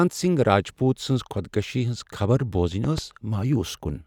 سنگھ راجپوت سنٛز خودکشی ہنٛز خبر بوزنۍ ٲس مایوس کن۔